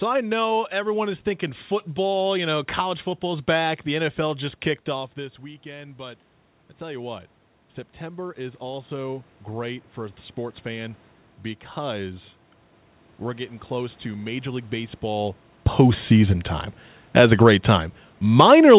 So I know everyone is thinking football, you know, college football's back. The NFL just kicked off this weekend, but I tell you what, September is also great for a sports fan because we're getting close to Major League Baseball postseason time. That is a great time. Minor